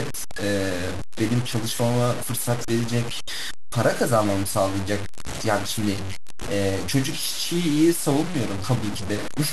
evet e, benim çalışmama fırsat verecek para kazanmamı sağlayacak yani şimdi e, çocuk işçiyi iyi savunmuyorum tabii ki de